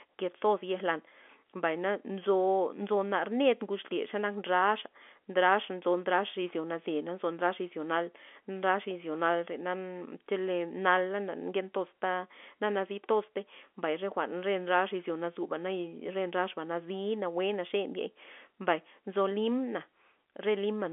Nke toz yej lan, mbay nzo- nzo nar ned ngud xlye xa nak ndraxa- ndraxa nzo ndrax izyo naze na nzo ndrax izyo nal, ndrax izyo nalre chele nala nagen tozta nazi toztey mbay re jwa'n re ndrax nazuba na re ndrax ba nazi nawue naxe ndiey, mbay nzo limna, re lima